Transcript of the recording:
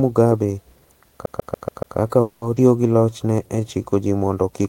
Mugabe kaka otiyo gi lochne e chiko ji mondo kik